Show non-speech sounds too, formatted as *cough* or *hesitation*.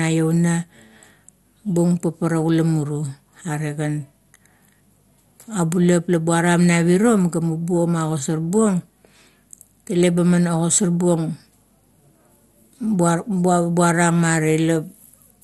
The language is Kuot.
na louna. Bung paparak ula muru, are gan abulap la buaram na virom ga mubu magosor buong, tale magosor buong *hesitation* buarang mare la